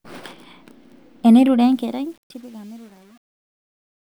enirure enkerai tipika mirurayu